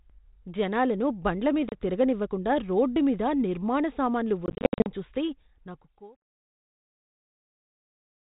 జనాలను బండ్ల మీద తిరగనివ్వకుండా రోడ్డు మీద నిర్మాణ సామాన్లు వదిలేయడం చూస్తే నాకు కోపమొస్తుంది.